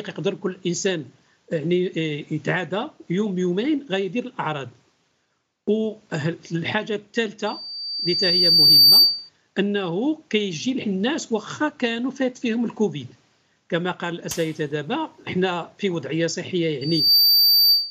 يقدر كل انسان آه، يعني آه، يتعادى يوم يومين غيدير الاعراض والحاجه الثالثه اللي هي مهمه انه كيجي الناس واخا كانوا فات فيهم الكوفيد كما قال الاساتذه دابا حنا في وضعيه صحيه يعني